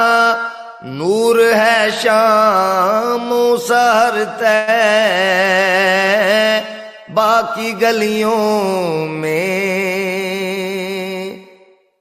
नूर है शाम करता बाकी गलियों में